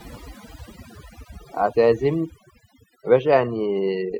هتعزمني يا باشا يعني